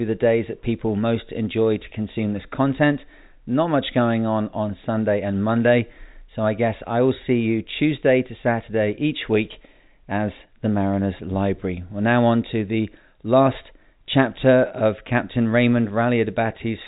be the days that people most enjoy to consume this content. Not much going on on Sunday and Monday. So, I guess I will see you Tuesday to Saturday each week as the Mariners Library. We're now on to the last chapter of Captain Raymond Rallier du Baty's